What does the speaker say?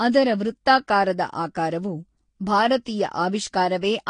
ಅದರ ವೃತ್ತಾಕಾರದ ಆಕಾರವು ಭಾರತೀಯ ಆವಿಷ್ಕಾರವೇ